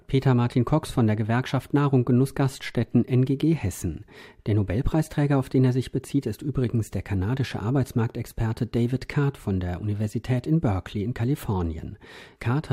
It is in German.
Peter Martin Cox von der Gewerkschaft Nahrung Genuss Gaststätten NGG Hessen. Der Nobelpreisträger, auf den er sich bezieht, ist übrigens der kanadische Arbeitsmarktexperte David Card von der Universität in Berkeley in Kalifornien. Card